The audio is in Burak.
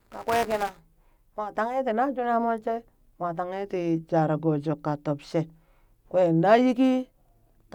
kakwe kina mwa tanghe ti najuna mon she, mwa tanghe ti jara go juk ka tob she, kwen na yiki ka